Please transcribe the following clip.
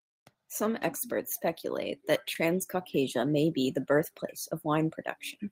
Some experts speculate that Transcaucasia may be the birthplace of wine production.